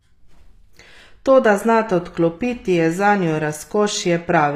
To, da znata odklopiti je zanju razkošje,